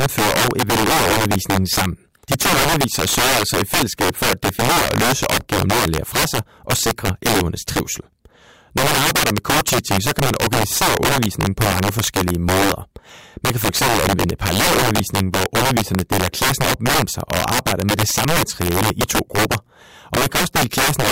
gennemfører og evaluerer undervisningen sammen. De to undervisere sørger altså i fællesskab for at definere og løse opgaven med at lære fra sig og sikre elevernes trivsel. Når man arbejder med co-teaching, så kan man organisere undervisningen på mange forskellige måder. Man kan fx anvende parallelundervisning, hvor underviserne deler klassen op mellem sig og arbejder med det samme materiale i to grupper. Og man kan også dele klassen op